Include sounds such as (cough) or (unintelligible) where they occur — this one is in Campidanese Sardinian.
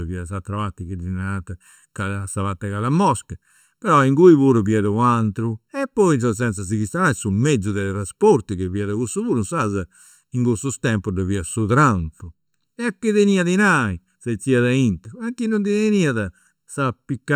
fiat s'atera parti chi ddi narant Cala (hesitation) sa parti de Calamosca. Però inguni puru fiat u'ateru, e poi gei senza si chistionai, su mezzu de trasportu chi fiat cussu puru, (unintelligible) in cussus tempus ddoi fiat su tram. E chi tenia dinai setziat aintru, a chi non ndi teniat s'apicat